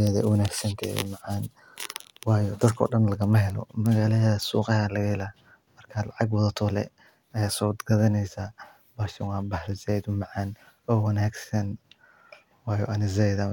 u wanaagsan keeda macaan wayuu daro dhan laga mahlo. Magaalaya suuqaya laga eeyna markaad cag wada tolay ay soo gadhaneysa. Baa shan waayo baahir zeeyd u macaan u wanaagsan waayo aan zeeyda u